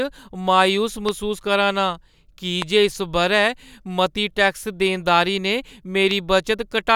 च मायूस मसूस करा ना आं की जे इस बʼरै मती टैक्स देनदारी ने मेरी बचत घटाई